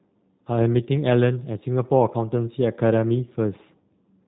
I am meeting Allen at Singapore Accountancy Academy first